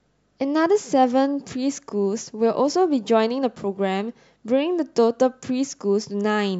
another seven preschools will also be joining the programme bringing the total preschools to nine